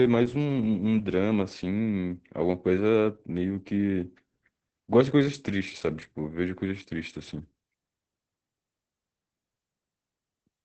mais um, um drama, assim, alguma coisa meio que. Gosto de coisas tristes, sabe? Tipo, vejo coisas tristes, assim.